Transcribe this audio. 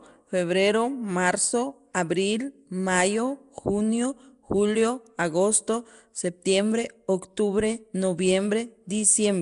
febrero, marzo, abril, mayo, junio, julio, agosto, septiembre, octubre, noviembre, diciembre